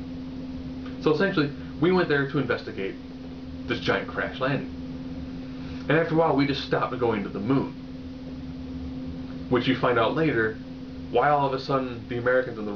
So essentially, we went there to investigate this giant crash landing. And after a while, we just stopped going to the moon. Which you find out later why all of a sudden the Americans and the